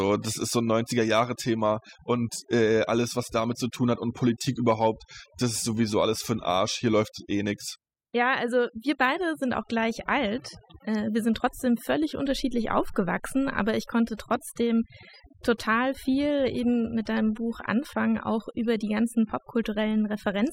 So, das ist so ein 90er-Jahre-Thema und äh, alles, was damit zu tun hat und Politik überhaupt, das ist sowieso alles für den Arsch. Hier läuft eh nichts. Ja, also wir beide sind auch gleich alt. Äh, wir sind trotzdem völlig unterschiedlich aufgewachsen, aber ich konnte trotzdem total viel eben mit deinem Buch anfangen, auch über die ganzen popkulturellen Referenzen,